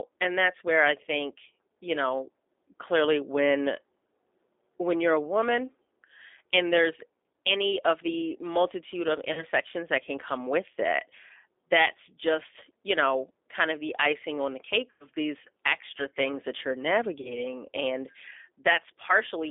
and that's where I think, you know, clearly when when you're a woman and there's any of the multitude of intersections that can come with that, that's just, you know, kind of the icing on the cake of these extra things that you're navigating and that's partially